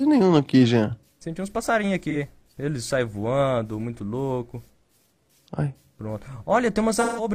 nenhum aqui, Jean. Senti uns passarinhos aqui. Eles saem voando, muito louco. Ai. Pronto. Olha, tem umas abóbora